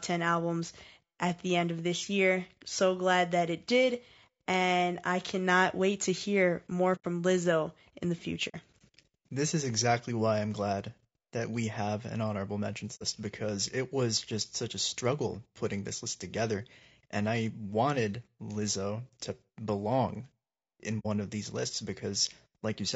10 albums at the end of this year. So glad that it did, and I cannot wait to hear more from Lizzo in the future. This is exactly why I'm glad that we have an honorable mentions list because it was just such a struggle putting this list together. And I wanted Lizzo to belong in one of these lists because, like you said,